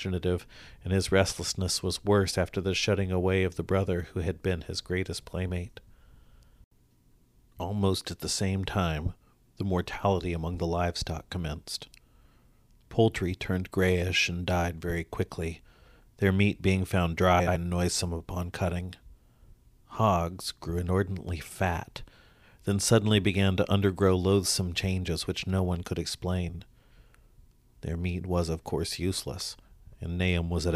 imaginative, and his restlessness was worse after the shutting away of the brother who had been his greatest playmate almost at the same time, the mortality among the livestock commenced. Poultry turned grayish and died very quickly, their meat being found dry and noisome upon cutting. Hogs grew inordinately fat, then suddenly began to undergo loathsome changes which no one could explain. Their meat was, of course, useless, and Nahum was at